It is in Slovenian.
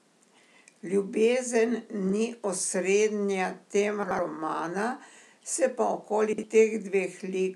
Ljubezen ni osrednja tema romana, se pa okoli teh dveh likov